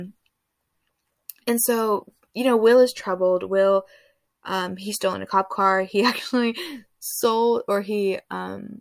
and so, you know, Will is troubled. Will, um, he stole in a cop car. He actually sold or he um,